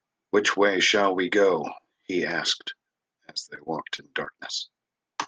“Which way shall we go?” he asked as they walked in darkness.